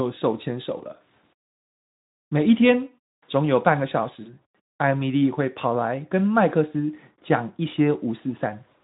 手牵手了。每一天总有半个小时，艾米丽会跑来跟麦克斯讲一些五四三。